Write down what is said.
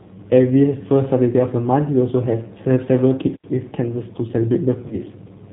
every first Saturday of the month we also have several cakes with candles to celebrate birthdays